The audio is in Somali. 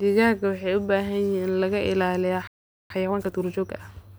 Digaagga waxay u baahan yihiin in laga ilaaliyo xayawaanka duurjoogta ah.